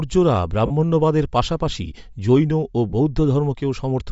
মৌর্যরা ব্রাহ্মণ্যবাদের পাশাপাশি জৈন ও বৌদ্ধধর্মকেও সমর্থন